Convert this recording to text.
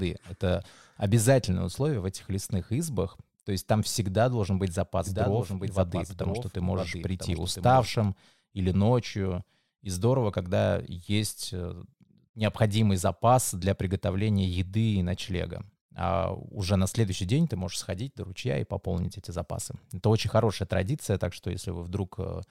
Это обязательное условие в этих лесных избах. То есть там всегда должен быть запас дров и воды, потому что ты можешь прийти уставшим или ночью. И здорово, когда есть э, необходимый запас для приготовления еды и ночлега а уже на следующий день ты можешь сходить до ручья и пополнить эти запасы. Это очень хорошая традиция, так что если вы вдруг э,